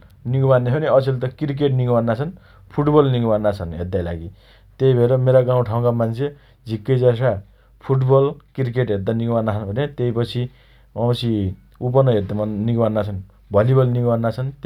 निको मान्ने छे भने अचेल त क्रिकेट निको मान्ना छन् । फुटबल निको मान्ना छन् हेद्दाइलागि । तेइ भएर मेरा गाउँठाउँका मान्छे झिक्कै जसा फुटबल, क्रिकेट हेद्द निको मान्ना छन् भने तेइपछि वाउँछि उपन हेद्द निको मान्ना छन् । भलिबल निको मान्ना छन् ।